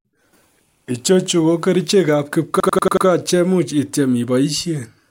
Ichechu ko kerichek ab kipkaa chemuch ityem iboisisen